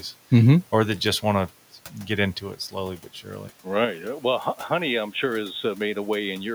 mm-hmm. or that just want to get into it slowly but surely. Right. Uh, well, honey, I'm sure is uh, made a way in